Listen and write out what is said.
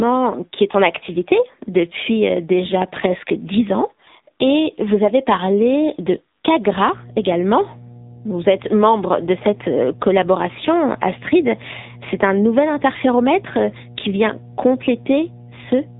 qui est en activité depuis euh, déjà presque dix ans et vous avez parlé de Cagra également. Vous êtes membre de cette euh, collaboration, Astrid. C'est un nouvel interféromètre euh, qui vient compléter ceux